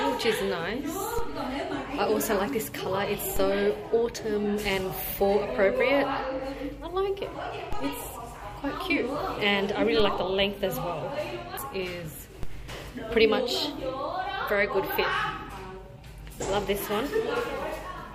which is nice. I also like this colour. It's so autumn and fall appropriate. I like it. It's quite cute. And I really like the length as well. This is pretty much very good fit. Love this one.